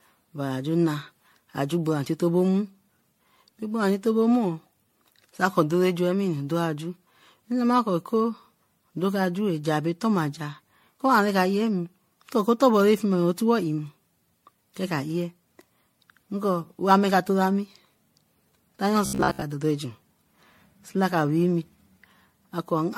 obari aju na bora ntito bo mmu, ra boro ntito bo mmu oo, nlamai kor eko, ndo ba juehh da mare toma jar. Eko ebaba eyeh mi, oko tor ye re fime ka tubo eyeh mi. Ayeh ye, papa